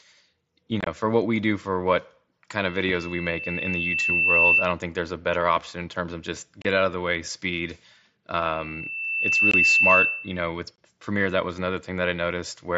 you know, for what we do, for what kind of videos we make in in the YouTube world, I don't think there's a better option in terms of just get out of the way, speed. Um, it's really smart. You know, with Premiere, that was another thing that I noticed